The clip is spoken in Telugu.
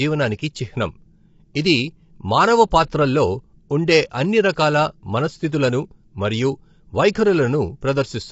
జీవనానికి చిహ్నం, ఇది మానవ పాత్రల్లో ఉండే అన్ని రకాల మనస్థితులను మరియు వైఖరులను ప్రదర్శిస్తుంది.